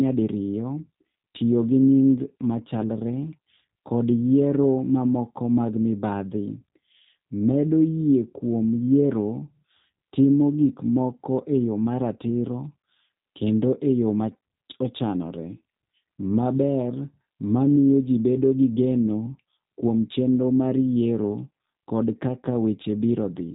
nyadiriyo, tiyo ginying machalre kod yiero mamoko mag mibadhi. Medo yie kuom yiero, timo gik moko eyo maratiro kendo eyo ma ochanore maber mamiyo ji bedo gi geno kuom chenro mar yiero kod kaka weche biro dhi.